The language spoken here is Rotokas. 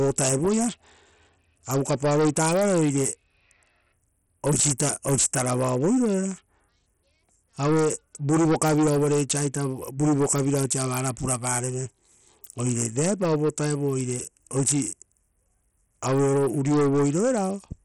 vutao ia, avuka paoro ita avaroe oire, oisi tarava ovoi roera. Aue vuri vokovira uvare osaita oisi vuri vukavira osa vara purapareve. Oire raepao vo vutaoia taevu. vutao-votaevuo oire oisi aue oro urio ovoi roerao.